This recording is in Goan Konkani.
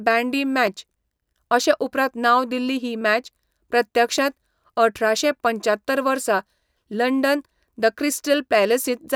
बँडी मॅच, अशें उपरांत नांव दिल्ली ही मॅच, प्रत्यक्षांत अठराशे पंच्यात्तर वर्सा लंडन द क्रिस्टल पॅलसींत